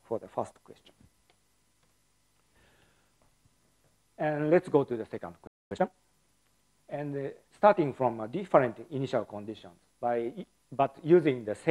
for the first question. And let's go to the second question. And uh, starting from uh, different initial conditions, by, but using the